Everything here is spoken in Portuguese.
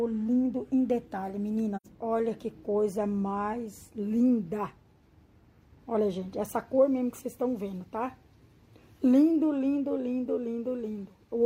lindo em detalhe, meninas. Olha que coisa mais linda. Olha, gente, essa cor mesmo que vocês estão vendo, tá? Lindo, lindo, lindo, lindo, lindo. Eu